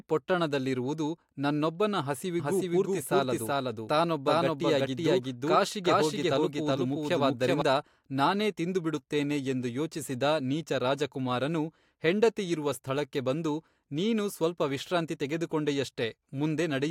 ಪೊಟ್ಟಣದಲ್ಲಿರುವುದು ನನ್ನೊಬ್ಬನ ಹಸಿವಿಗೂ ಪೂರ್ತಿಸಾಲದು ತಾನೊಬ್ಬ ಗಟ್ಟಿಯಾಗಿದ್ದು ಕಾಶಿಗೆ ಹೋಗಿ ತಲಪುವುದು ಮುಖ್ಯವಾದ್ದರಿಂದ ನಾನೇ ತಿಂದುಬಿಡುತ್ತೇನೆ ಎಂದು ಯೋಚಿಸಿದ ನೀಚರಾಜಕುಮಾರನು ಹೆಂಡತಿಯಿರುವ ಸ್ಥಳಕ್ಕೆ ಬಂದು ನೀನು ಸ್ವಲ್ಪ ವಿಶ್ರಾಂತಿ ತೆಗೆದು ಕೊಂಡೆಯಷ್ಟೆ ಮುಂದೆ